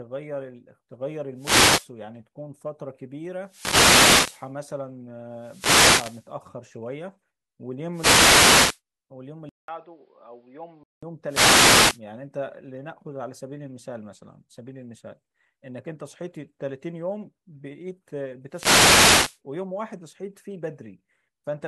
تغير ال- تغير المود نفسه يعني تكون فترة كبيرة بتصحى مثلا آه، بتصحى متأخر شوية واليوم اللي بعده او اليوم اللي بعده او يوم من يوم 30 يوم يعني انت لنأخذ على سبيل المثال مثلا سبيل المثال انك انت صحيت 30 يوم بقيت آه، بتصحى متأخر ويوم واحد صحيت فيه بدري فانت